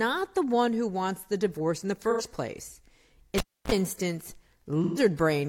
not the one who wants the divorce in the first place. In instance, Lizard Brain